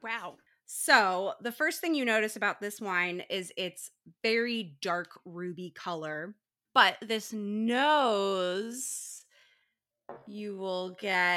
Wow. So, the first thing you notice about this wine is its very dark ruby color, but this nose, you will get